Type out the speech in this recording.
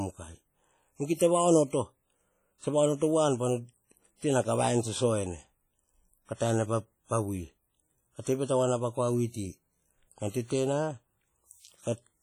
mukai. Va ki ta va onoto, tsa va onoto wan pa tena ka vain soso ene, ka tena pa vui. A teve te wa na pa kua vuiti, an tete na ka